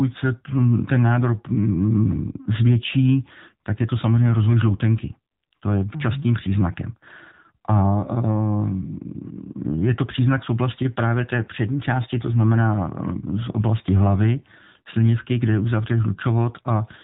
se ten nádor mm, zvětší, tak je to samozřejmě rozvoj žloutenky. To je včasným mhm. příznakem. A eh, je to příznak z oblasti právě té přední části, to znamená eh, z oblasti hlavy, slinivky, kde uzavře žlučovod a